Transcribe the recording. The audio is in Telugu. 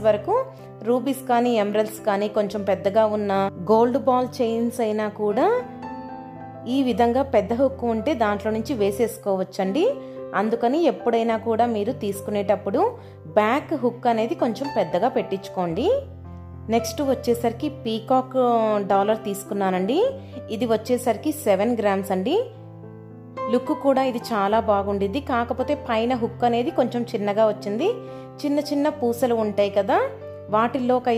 వరకు రూబీస్ కానీ ఎమరల్స్ కానీ కొంచెం పెద్దగా ఉన్న గోల్డ్ బాల్ చైన్స్ అయినా కూడా ఈ విధంగా పెద్ద హుక్కు ఉంటే దాంట్లో నుంచి వేసేసుకోవచ్చండి అందుకని ఎప్పుడైనా కూడా మీరు తీసుకునేటప్పుడు బ్యాక్ హుక్ అనేది కొంచెం పెద్దగా పెట్టించుకోండి నెక్స్ట్ వచ్చేసరికి పీకాక్ డాలర్ uh, తీసుకున్నానండి ఇది వచ్చేసరికి సెవెన్ గ్రామ్స్ అండి లుక్ కూడా ఇది చాలా బాగుండిద్ది కాకపోతే పైన హుక్ అనేది కొంచెం చిన్నగా వచ్చింది చిన్న చిన్న పూసలు ఉంటాయి కదా వాటిల్లోకైతే